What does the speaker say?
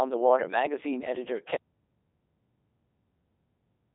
the Water magazine editor Kevin